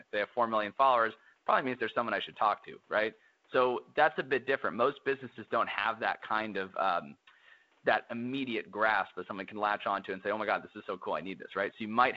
If they have four million followers, probably means there's someone I should talk to, right? So that's a bit different. Most businesses don't have that kind of um, that immediate grasp that someone can latch onto and say, oh my God, this is so cool. I need this, right? So you might